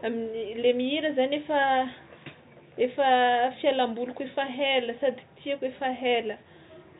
amin'ny le mihira zany efa efa fialamboliko efa hela sady tiàko efa hela,